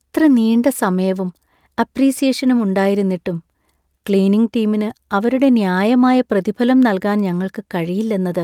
ഇത്ര നീണ്ട സമയവും അപ്പ്രീസിയേഷനും ഉണ്ടായിരുന്നിട്ടും , ക്ലീനിംഗ് ടീമിന് അവരുടെ ന്യായമായ പ്രതിഫലം നൽകാൻ ഞങ്ങൾക്ക് കഴിയില്ലെന്നത്